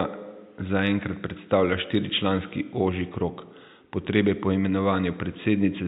za enkrat predstavlja štiričlanski ožji krog, potrebe po imenovanju predsednice